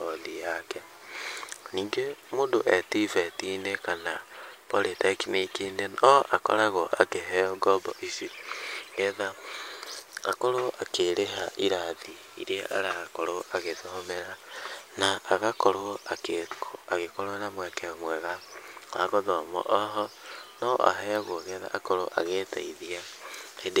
kothi yake. Ningĩ mũndũ e TVET kana Polythechnic no akoragwo akĩheo ngombo ici, getha akorwo akĩrĩha irathi irĩa arakorwo agĩthomera na agakorwo agĩkorwo na mweke mwega wa gũthoma. O ho no aheagwo nĩgetha akorwo agĩĩteithia hĩndĩ